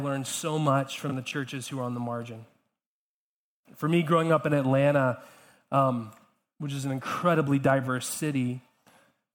learned so much from the churches who are on the margin. For me, growing up in Atlanta, um, which is an incredibly diverse city,